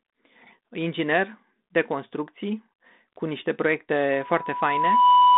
inginer de construcții, cu niște proiecte foarte faine.